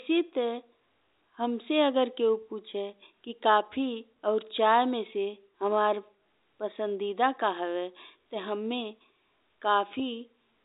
ओइसे ते हमसे अगर केहु पूछे कि कॉफी और चाय में से हमार पसंदीदा का हवे ते हम्मे कॉफी